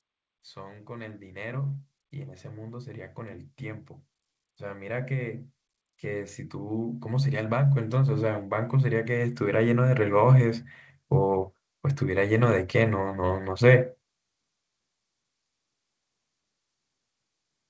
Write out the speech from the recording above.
son con el dinero y en ese mundo sería con el tiempo. O sea, mira que, que si tú, ¿cómo sería el banco entonces? O sea, un banco sería que estuviera lleno de relojes o, o estuviera lleno de qué, no, no, no sé.